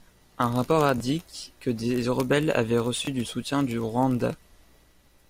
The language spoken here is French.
Un rapport indique que des rebelles avaient reçu du soutien du Rwanda.